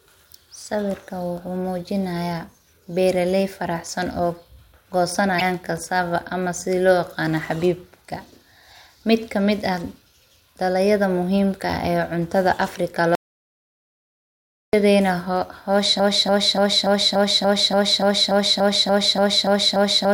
Sawirka wuxuu mujinaya bera ley badan oo gosanaya cassava ama sitha lo yaqano xabibka